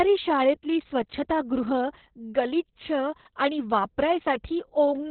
शाळेतली स्वच्छतागृहं गलिच्छ आणि वापरायसाठी ओंगळ